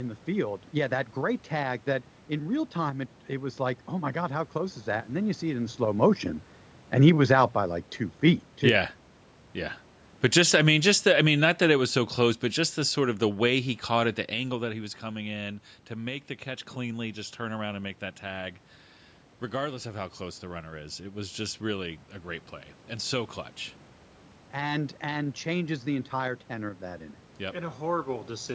in the field. Yeah, that gray tag that in real time it, it was like, oh my God, how close is that? And then you see it in slow motion. And he was out by like two feet. Too. Yeah. Yeah. But just I mean, just the I mean, not that it was so close, but just the sort of the way he caught it, the angle that he was coming in to make the catch cleanly, just turn around and make that tag. Regardless of how close the runner is, it was just really a great play and so clutch and and changes the entire tenor of that inning. Yeah, And a horrible